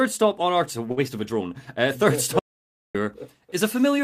stop on our t- waste of a drone. Uh, third stop tour is a familiar